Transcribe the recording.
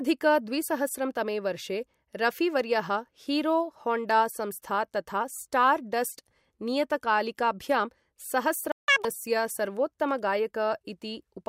द्विसहस्रं तमे वर्षे, रफीवर्यः हीरो होण्डा संस्था तथा स्टार् डस्ट् नियतकालिकाभ्यां सहस्राब्दस्य सर्वोत्तमगायक इति